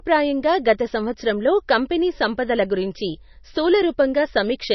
సూత్రప్రాయంగా గత సంవత్సరంలో కంపెనీ సంపదల గురించి స్థూలరూపంగా సమీక్షని